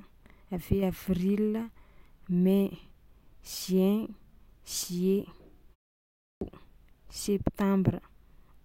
avy eo avril, mai, juin, juillet, août, septambra,